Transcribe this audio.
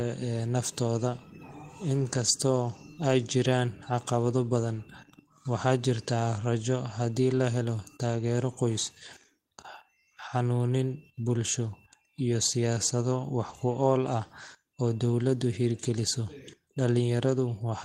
reebta nafsaddooda. Inkastoo ay jiraan caqabado badan, waxaa jirta rajo – haddii la helo taageero qoys, hanuunin bulsho, iyo siyaasado wax ku ool ah oo dowladdu hirgeliso, dhallinyaradu waxay